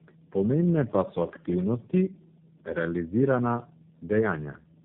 Pomembne pa so aktivnosti, realizirana dejanja.